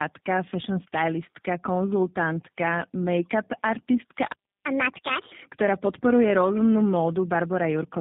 kamarátka, fashion stylistka, konzultantka, make-up artistka a matka, ktorá podporuje rozumnú módu Barbara